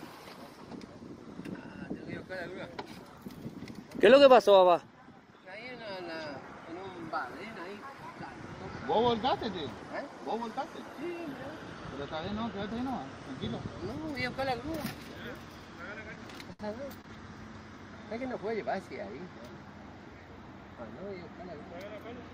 Ah, tengo ¿Qué es lo que pasó, papá? ¿Vos voltaste tío? ¿Eh? ¿Vos voltaste Sí, Pero está bien, no, quédate ahí no. tranquilo. No, voy a buscar la grúa. Es que no puedo llevarse ahí. No, a buscar la grúa.